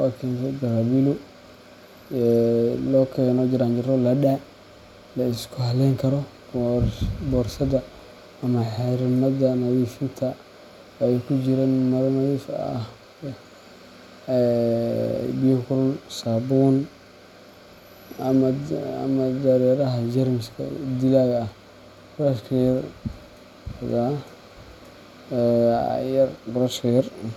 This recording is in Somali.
ladder mala isku halleyn karo, boorsada ama xirmada nadiifinta oo ay ku jiraan maro nadiif ah, biyo kulul, saabuun ama dareeraha jeermis dilaha ah, burush yar .